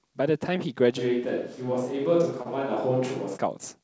by the time he graduated he was able to command a whole troop of scouts